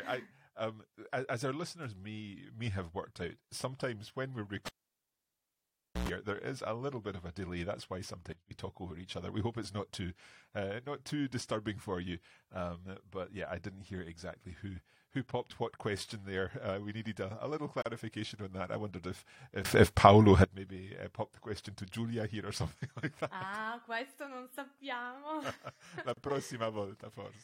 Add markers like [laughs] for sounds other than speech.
I... Um, as our listeners may may have worked out, sometimes when we're recording here, there is a little bit of a delay. That's why sometimes we talk over each other. We hope it's not too uh, not too disturbing for you. Um, but yeah, I didn't hear exactly who who popped what question there. Uh, we needed a, a, little clarification on that. I wondered if if if Paolo had maybe uh, popped the question to Giulia here or [laughs] something like that. Ah, questo non sappiamo. [laughs] La prossima volta forse.